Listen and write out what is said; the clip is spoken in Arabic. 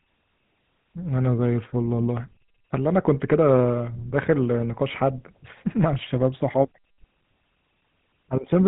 انا زي الفل والله قال انا كنت كده داخل نقاش حد مع الشباب صحابي علشان